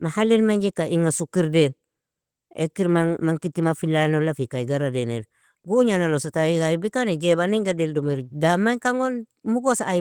mahalil menjika inga sukir dain, ekiri man kiti man filana olafika aig aradain eli, gugna nalosa ta aig aibikani jaib anin gedigl dumir, damainkan gon mugosa